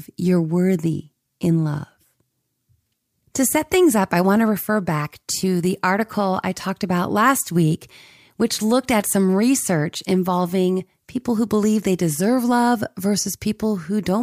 you're worthy in love. To set things up, I want to refer back to the article I talked about last week, which looked at some research involving people who believe they deserve love versus people who don't